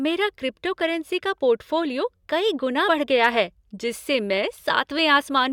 मेरा क्रिप्टोकरेंसी का पोर्टफोलियो कई गुना बढ़ गया है जिससे मैं सातवें आसमान